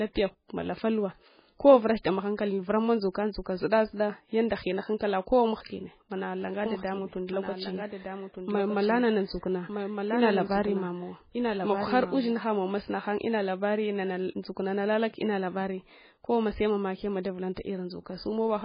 lapya malafa luwa kowa vurach dunhsnkalen vur amow ndzuka ndzuka zuɗa zuɗa yanda ghina hankala kowa mahgin mang langa ɗaɗamung unɗa lokachiya mama lanana ndzukna ina labari mamow manar ushin hamowma sunaghan ina labari nana ndzua nana lalak ina labari kowa mase mamski mada vulunla lrin ndzukns sumow wahala